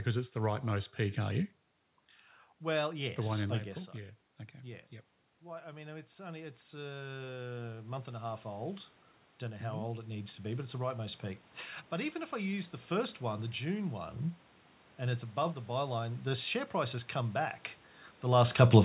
because it's the rightmost peak, are you? Well, yes, the one in I April? guess so. Yeah. Okay. Yeah. Yep. Right. I mean, it's only it's a uh, month and a half old. Don't know how mm-hmm. old it needs to be, but it's the rightmost peak. But even if I use the first one, the June one, and it's above the byline, the share price has come back the last couple of